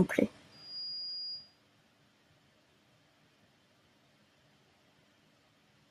complet.